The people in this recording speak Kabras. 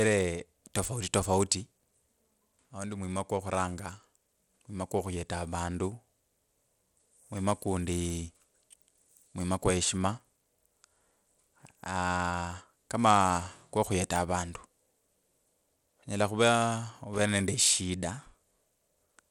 chivere tafauti tafauti. Aundi mwima kwo khuranga mwima kwo khuyeta avundu. Mwima kundi, mwima kw heshima, aaah kama kwo khuyeta avundu onyela khuvaa uvere nende eshida